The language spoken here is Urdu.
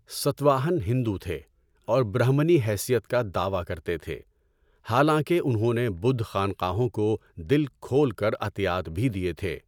ستواہن ہندو تھے اور برہمنی حیثیت کا دعویٰ کرتے تھے، حالانکہ انہوں نے بدھ خانقاہوں کو دل کھول کر عطیات بھی دیے تھے۔